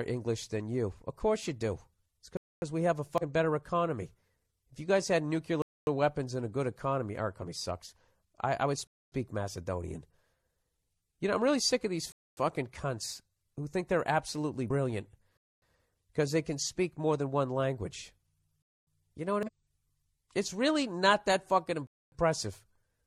English than you. Of course you do. It's because we have a fucking better economy. If you guys had nuclear weapons and a good economy, our economy sucks. I, I would speak Macedonian. You know, I'm really sick of these fucking cunts who think they're absolutely brilliant because they can speak more than one language. You know what It's really not that fucking impressive